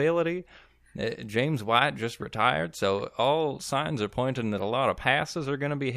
ability. Uh, James White just retired, so all signs are pointing that a lot of passes are going to be